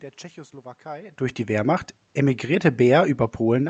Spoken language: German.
der Tschechoslowakei durch die Wehrmacht emigrierte Beer über Polen